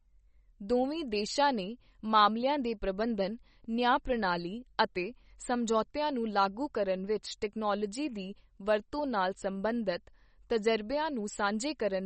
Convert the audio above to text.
ਦੋਵੇਂ ਦੇਸ਼ਾਂ ਨੇ ਮਾਮਲਿਆਂ ਦੇ ਪ੍ਰਬੰਧਨ, ਨਿਆਂ ਪ੍ਰਣਾਲੀ ਅਤੇ ਸਮਝੌਤਿਆਂ ਨੂੰ ਲਾਗੂ ਕਰਨ ਵਿੱਚ ਤਕਨਾਲੋਜੀ ਦੀ ਵਰਤੋਂ ਨਾਲ ਸਬੰਧਤ ਤਜ਼ਰਬਿਆਂ ਨੂੰ ਸਾਂਝੇ ਕਰਨ